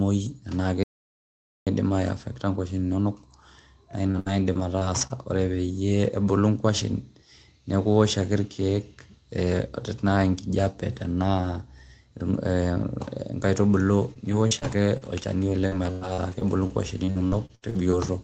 ena ketii naidim affecto r ngwashen inono, na ina indim atasa ore peyie ebulu ngwashen niaku iosh ake ilkeek, ee tena enkijape tena inkaitubulu, niosh ake olchani oleng meeta kebulu ingwashen inono tebioto.